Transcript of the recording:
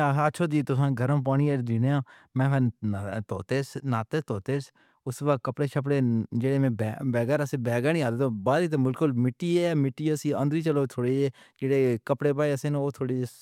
میاں کو تھسا گرم پانی دینے میں توتی نا توتی اس وچ کپڑے چپڑے جے میں بغیر بغیر تو بازی تے مکھل مٹی مٹی اندر چلو تھوڑے کپڑے تھوڑے